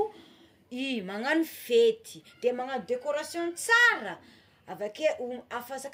i magnagno fety de magnagno decoration tsarà, avakeo o afa